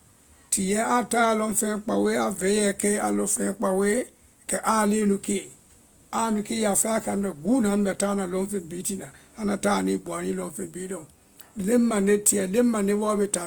Tiɛɛ a tae a loŋ feŋɛ kpaoe, a vɛyɛɛ kɛe, a lɔŋ feŋɛ kpaoe, kɛ aa leŋɛ nu kée, aa nu kée i ya fɛɛ wa kɛ anu bɛ gúuna anu bɛ táana lɔn feŋ bhii tina, ana tae anu bɔaŋ ani lɔŋ feŋ bhii lɔŋ, leŋ mande tiɛ leŋ mande bɔɔ bee tanu